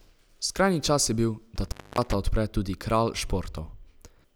Skrajni čas je bil, odpre tudi kralj športov.